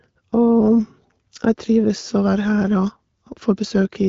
Og jeg trives å være her og og får besøk